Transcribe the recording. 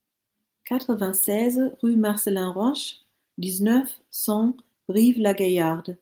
quatre-vingt-seize rue Marcelin Roche, dix-neuf, cent, Brive-la-Gaillarde